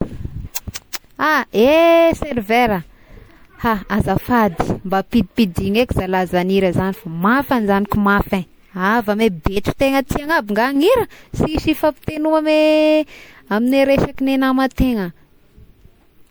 Ha, eh serveur ah, ha azafady mba ampidimbidigno eky zalahy izany hira izagny fa mafy agny zagny ka mafy eh, avy amin'ny betron-tegna aty agn'aby nga ny hira! sisy hifampitegno ame- amin'ny ny resaky nama tegna.